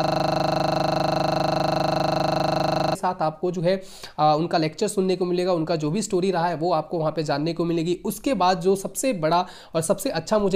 साथ आपको जो है आ, उनका लेक्चर सुनने को मिलेगा उनका जो भी स्टोरी रहा है वो आपको वहाँ पर जानने को मिलेगी उसके बाद जो सबसे बड़ा और सबसे अच्छा मुझे